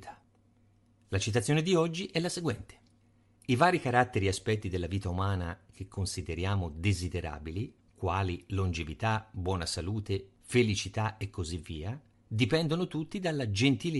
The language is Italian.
età. La citazione di oggi è la seguente. I vari caratteri e aspetti della vita umana che consideriamo desiderabili quali longevità, buona salute, felicità e così via, dipendono tutti dalla gentilezza